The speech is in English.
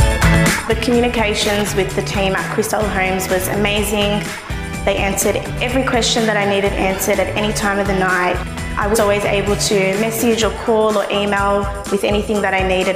The communications with the team at Crystal Homes was amazing. They answered every question that I needed answered at any time of the night. I was always able to message or call or email with anything that I needed